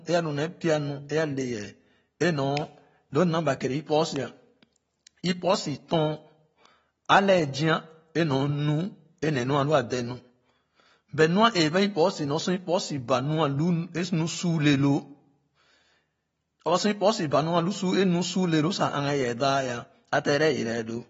é àlu nee pie nu á ale yɛɛ a nɔr lo nam be kere kposi kposi tɔn a lɛɛ zia e nɔr nuu é ne nu alo a dɛ nu but nɔr a aba ikposi nɔr sor ikposi ba alu alu é suu le loo aba sor iposi ba nu alu a suu le loo aba sor ikposi ba e nu so le loo sa a agah ye wɛɛ daa iya a tera i yera ye loo